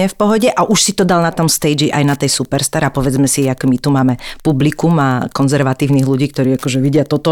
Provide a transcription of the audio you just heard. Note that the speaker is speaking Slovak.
v pohode a už si to dal na tom stage aj na tej Superstar a povedzme si, ako my tu máme publikum a konzervatívnych ľudí, ktorí akože vidia toto.